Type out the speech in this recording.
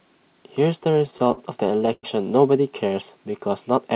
here's the result of the election nobody cares because not